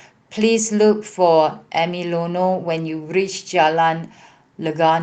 please look for Emiliano when you reach Jalan Langgar